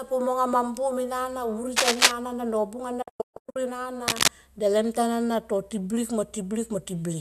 pu monga ma mbuom ena na vuri tania na nobung ana to tur ana na tanana to ti blik mo ti blik mo tiblik.